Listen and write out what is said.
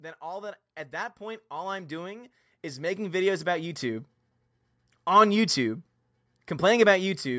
than all that. At that point, all I'm doing is making videos about YouTube on YouTube, complaining about YouTube,